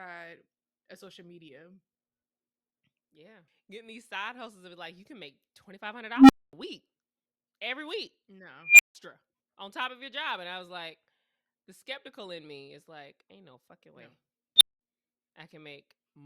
side of social media. Yeah. Getting these side hustles of like you can make twenty five hundred week. Every week. No. Extra. On top of your job. And I was like, the skeptical in me is like, ain't no fucking way. No. I can make